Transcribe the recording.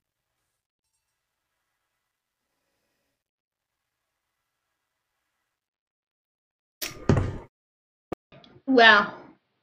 Wow.